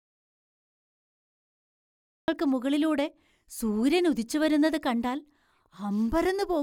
മുകളിലൂടെ സൂര്യൻ ഉദിച്ചുവരുന്നത് കണ്ടാൽ അമ്പരന്ന്